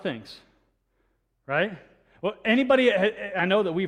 things, right? Well, anybody, I know that we've